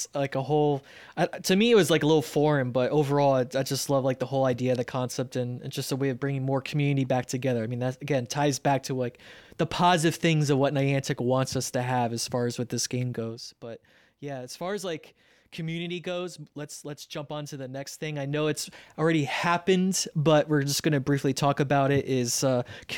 like a whole. I, to me, it was like a little foreign, but overall, I, I, just love like the whole idea, the concept, and it's just a way of bringing more community back together. I mean, that again ties back to like the positive things of what Niantic wants us to have as far as what this game goes. But yeah, as far as like community goes, let's let's jump on to the next thing. I know it's already happened, but we're just gonna briefly talk about it. Is uh,